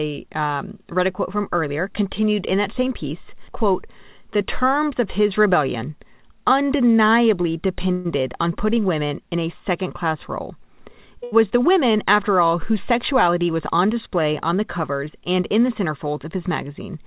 I um, read a quote from earlier, continued in that same piece, quote, "The terms of his rebellion undeniably depended on putting women in a second-class role." It was the women, after all, whose sexuality was on display on the covers and in the centerfolds of his magazine,